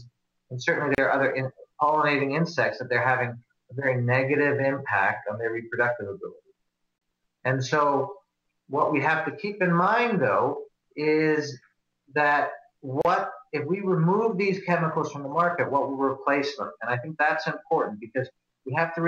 And certainly there are other in- pollinating insects that they're having a very negative impact on their reproductive ability. And so what we have to keep in mind, though, is that what if we remove these chemicals from the market, what will replace them? And I think that's important because we have to